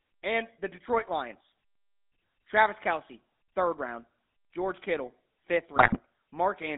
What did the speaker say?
and the Detroit Lions. Travis Kelce, third round. George Kittle, fifth round. Mark